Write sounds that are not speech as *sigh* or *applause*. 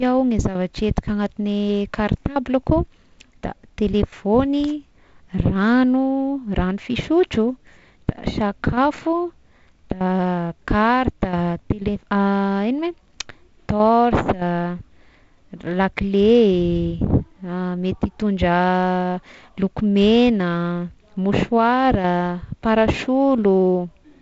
iaho ny zavatry egntiko agnaty kartablako da telefogny, ragno ragno fisotro da sakafo, da karta tele *hesitation* ino ma eh *noise* torsa, lakle *hesitation* mety hitondra lokomegna, mouchoir, parasolo,